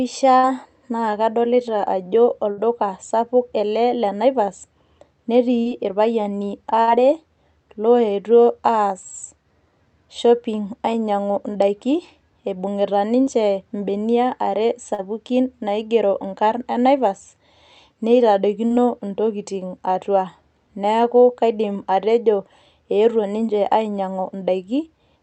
tenapisha naa kadolita ajo olduka sapuk ele le naipas netii irpayiani aare loetuo aas shopping ainyiang'u indaiki ibung'ita ninche imbenia are sapukin naigero inkarn e naipas neitadokino intokitin atua neeku kaidim atejo eetuo ninche ainyiang'u indaiki